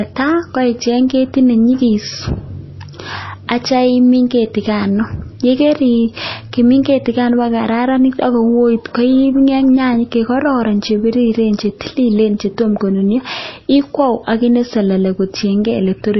netai komakat ichen ketit akimin ketit koto kararanit akotia iipu nyanyek chepiriren chetomo konunyo inde selele